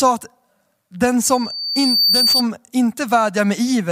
sa att den som, in, den som inte vädjar med iver,